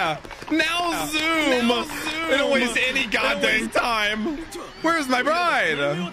Yeah. Now zoom! They don't waste any goddamn time. Where's my bride?